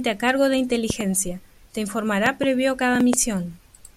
a cargo de Inteligencia, te informara previo a cada misión.